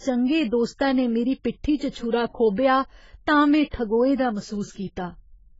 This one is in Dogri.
चंगे दोस्तै ने मेरी पिट्ठी च छुरा खोब्भेआ तां में ठगोए दा मसूस कीता।